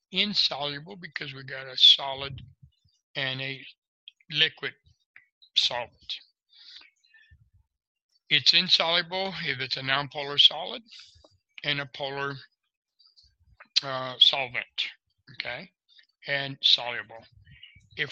insoluble because we got a solid and a liquid solvent. It's insoluble if it's a nonpolar solid and a polar uh, solvent, okay, and soluble. If